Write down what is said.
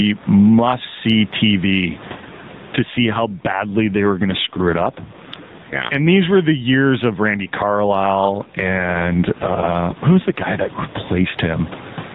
be must see TV to see how badly they were going to screw it up. Yeah. And these were the years of Randy Carlyle and uh, who's the guy that replaced him?